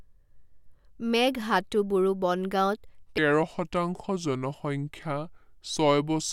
মেঘহাটুবুৰু বন গাঁৱত তেৰ শতাংশ জনসংখ্যা ছয়